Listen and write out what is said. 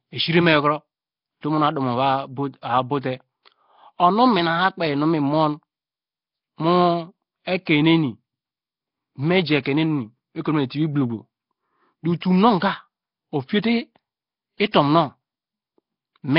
esre meyiokro utum okonu adumo ova bute unu mina ka kpei nu mi mon mu ekein nej me kotumo etibigbologbo do utum nu ka ofiyete itum nu